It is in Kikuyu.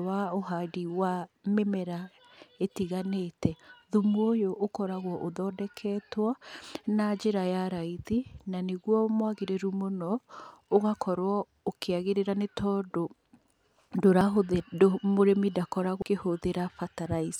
wa ũhandi wa mĩmera ĩtiganĩte. Thumu ũyũ ũkoragwo ũthondeketwo na njĩra ya raithi, na nĩguo mwagĩrĩru mũno, ũgakorwo ũkĩagĩrĩra, nĩ tondũ mũrĩmi ndakoragwo akĩhũthĩra bataraica.